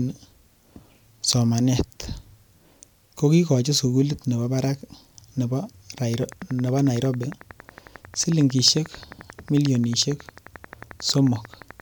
ii somanet, ko kikochi sukulit nebo barak nebo Nairobi silingisiek millionisiek somok,